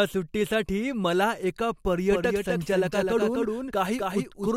सुट्टीसाठी मला एका पर्यटक संचालकाकडून काही उत्कृष्ट